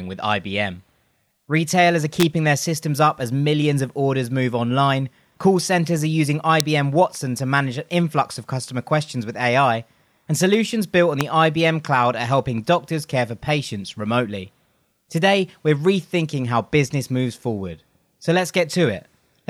with IBM. Retailers are keeping their systems up as millions of orders move online. Call centers are using IBM Watson to manage an influx of customer questions with AI. And solutions built on the IBM cloud are helping doctors care for patients remotely. Today, we're rethinking how business moves forward. So let's get to it.